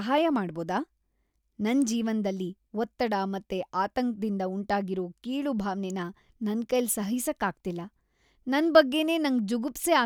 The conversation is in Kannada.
ಸಹಾಯ ಮಾಡ್ಬೋದ? ನನ್ ಜೀವನ್ದಲ್ಲಿ ಒತ್ತಡ ಮತ್ತೆ ಆತಂಕ್ದಿಂದ ಉಂಟಾಗಿರೋ ಕೀಳು ಭಾವ್ನೆನ ನನ್ಕೈಲ್ ಸಹಿಸಕ್ಕಾಗ್ತಿಲ್ಲ.‌. ನನ್‌ ಬಗ್ಗೆನೇ ನಂಗ್‌ ಜುಗುಪ್ಸೆ